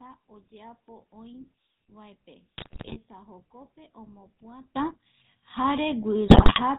oyeapo oi vae pe esa jokope omopuata, jare guirojirita